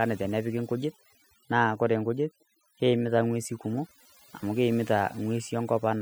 teneppiki inkujit, naa ore inkujit naa keimita ing'usi kumok, amu keimita duake ing'uesi enkop anaa